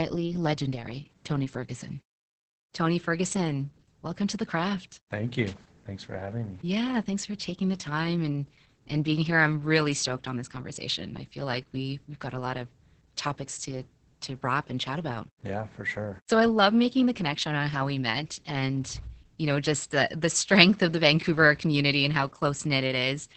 quietly legendary Tony Ferguson. Tony Ferguson, welcome to the craft. Thank you. Thanks for having me. Yeah, thanks for taking the time and and being here. I'm really stoked on this conversation. I feel like we we've got a lot of topics to to wrap and chat about. Yeah, for sure. So I love making the connection on how we met and you know just the, the strength of the Vancouver community and how close knit it is